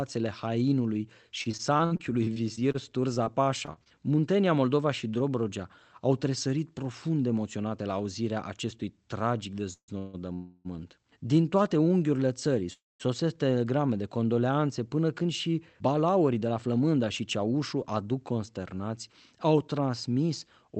brațele hainului și sanchiului vizir Sturza Pașa. Muntenia, Moldova și Drobrogea, au tresărit profund emoționate la auzirea acestui tragic deznodământ. Din toate unghiurile țării sosesc telegrame de condoleanțe până când și balaurii de la Flămânda și Ceaușu aduc consternați, au transmis